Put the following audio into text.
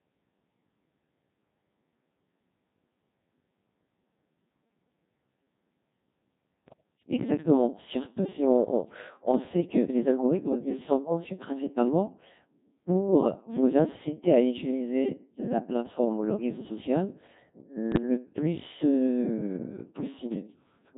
Exactement, surtout si on, on, on sait que les algorithmes, ils sont conçus principalement pour vous inciter à utiliser la plateforme ou le réseau social le plus euh, possible,